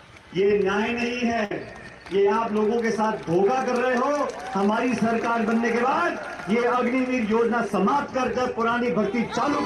ये न्याय नहीं है ये आप लोगों के साथ धोखा कर रहे हो हमारी सरकार बनने के बाद ये अग्निवीर योजना समाप्त कर कर पुरानी भर्ती चालू